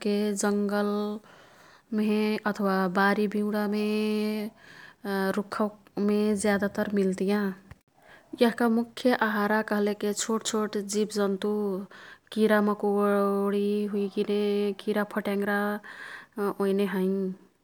कर्के जंगलमेहे अथवा बारीबिउंडामे, रुख्खामे ज्यादातर मिल्तियाँ। यह्का मुख्य आहारा कह्लेक छोटछोट जीवजन्तु किरा मकोरी हुइगिने, किरा फट्यांग्रा ओईने हैं।